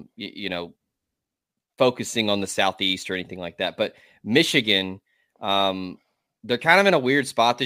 you, you know focusing on the Southeast or anything like that. But Michigan, um, they're kind of in a weird spot